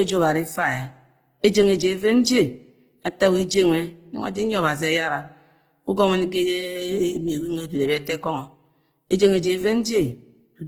ja e̱ve̱n nje gu ntak wa eje mue yi nwa nji nyi myi e̱gbazi e̱yara ụgọmọ mi ya-e-e-e-e-dudu ẹbọni ebi ga ẹtọ ko̱ngo̱ eje mule ja even mje dudu